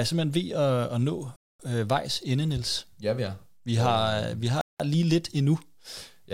simpelthen ved at, at nå øh, vejs ende, Niels. Ja, vi er. Vi har, øh, vi har lige lidt endnu. Ja.